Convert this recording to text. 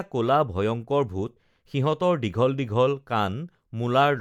কলা ভয়ঙ্কৰ ভূত সিহঁতৰ দীঘল দীঘল কাণ মূলাৰ